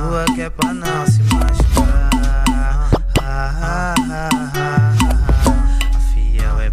que é pra não se machucar a fiel é